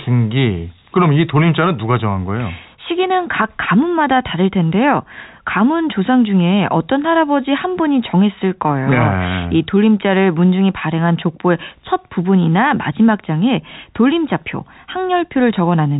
중기 그럼 이 돌림자는 누가 정한 거예요? 시기는 각 가문마다 다를 텐데요. 가문 조상 중에 어떤 할아버지 한 분이 정했을 거예요. 네. 이 돌림자를 문중이 발행한 족보의 첫 부분이나 마지막 장에 돌림자표, 항렬표를 적어놨는데요.